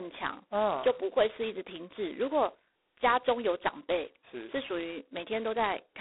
强，就不会是一直停滞。如果家中有长辈是属于每天都在看